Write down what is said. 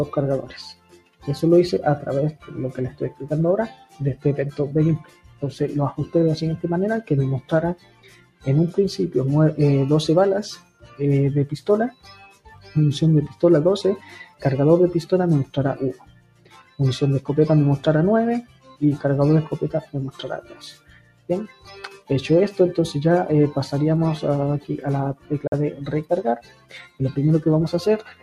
dos cargadores. Eso lo hice a través de lo que le estoy explicando ahora, de este evento de Entonces lo ajusté de la siguiente manera, que me mostrara en un principio 12 eh, balas de pistola, munición de pistola 12, cargador de pistola me mostrará 1, munición de escopeta me mostrará 9, y cargador de escopeta me mostrará Bien, hecho esto, entonces ya eh, pasaríamos aquí a la tecla de recargar. lo primero que vamos a hacer